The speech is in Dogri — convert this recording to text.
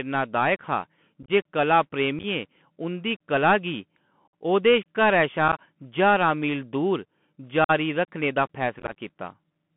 प्रेरणादायक हा जे कला प्रेमियें उंʼदी कला गी ओह्‌‌‌दे घरै शा ज्हारां मील दूर जारी रक्खने दा फैसला कीता।